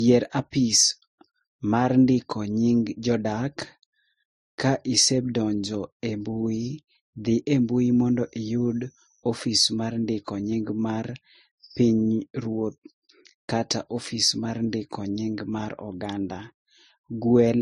Yier apis mar ndiko nying jodak ka isedonjo e mbui, dhi e mbui mondo iyud ofis mar ndiko nying mar piny ruoth kata ofis mar ndiko nying mar oganda. Gwel